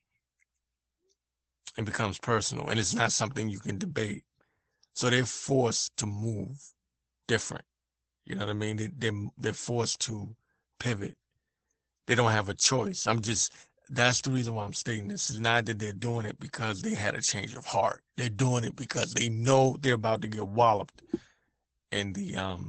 It becomes personal, and it's not something you can debate. So they're forced to move different. You know what I mean? They, they, they're forced to pivot. They don't have a choice. I'm just, that's the reason why I'm stating this. It's not that they're doing it because they had a change of heart. They're doing it because they know they're about to get walloped in the um,